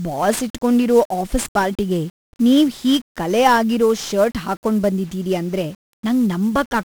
boss ಇಟ್ಕೊಂಡಿರೋ office ಪಾರ್ಟಿಗೆ ನೀವ್ ಹೀಗ್ ಕಲೆ ಆಗಿರೋ ಷರ್ಟ್ ಹಾಕೊಂಡ್ಬಂದಿದೀರಿ ಅಂದ್ರೆ ನಂಗ್ ನಂಬಕ್